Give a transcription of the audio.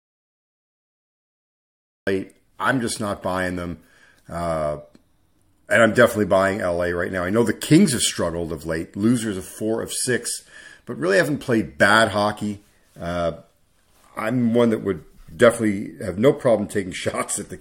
late. I'm just not buying them. Uh, and I'm definitely buying LA right now. I know the Kings have struggled of late, losers of four of six, but really haven't played bad hockey. Uh, I'm one that would definitely have no problem taking shots at the